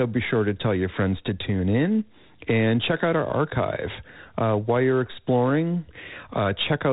be sure to tell your friends to tune in and check out our archive. Uh, while you're exploring, uh, check